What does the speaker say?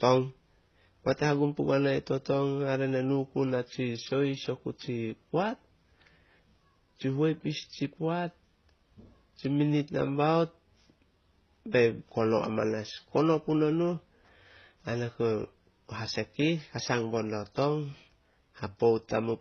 tong. Poat e hagum pugua nae youh to tong, hare ne nu oku na tsi sohis oku tsi poat, tsi huepis tsi poat, tsi minit nambaout bei kono amanas. Kono puno nuh ai na ku hasek ih, kasang bo diao tong, hapout tamup